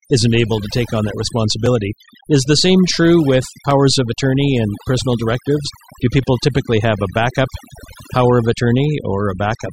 isn't able to take on that responsibility. Is the same true with powers of attorney and personal directives? Do people typically have a backup power of attorney or a backup